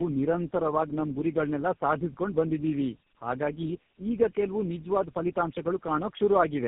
ನಿರಂತರವಾಗ್ ನಮ್ ಗುರಿಗಳ್ನೆಲ್ಲ ಸಾಧಿಸ್ಕೊಂಡ್ ಬಂದಿದೀವಿ, ಹಾಗಾಗಿ ಈಗ ಕೆಲ್ವು ನಿಜ್ವಾದ್ ಫಲಿತಾಂಶಗಳು ಕಾಣೋಕ್ ಶುರು ಆಗಿವೆ.